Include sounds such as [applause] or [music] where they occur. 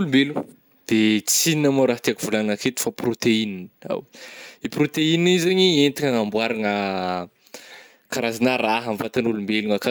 olombelogna de tsy ino mô raha tiako volagnina aketo fa proteine, ao, io proteine io zaigny entigna anamboaragna [hesitation] [noise] karazana raha amy vatagnana olombelogna akao